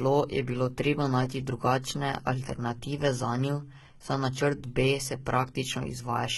šlo, je bilo treba najti drugačne alternative zanju, ta načrt B se praktično izvaja